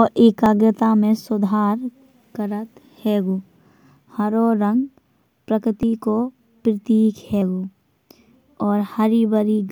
और एकाग्रता में सुधार करत हैंगो। हरी रंग प्रकृति को प्रतीक हैंगो। और हरी भरी